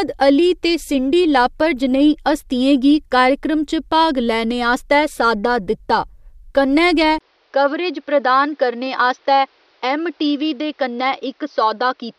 अली ते Cyndi Lauper जनेही हस्तियें गी कार्यक्रम च भाग लैने आस्तै साद्दा दित्ता, कन्नै गै कवरेज प्रदान करने आस्तै ऐम्मटीवी दे कन्नै इक सौदा